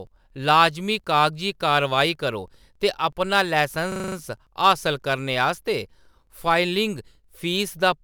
लाजमी कागजी कार्रवाई करो ते अपना लसैंस्स हासल करने आस्तै फाइलिंग फीस दा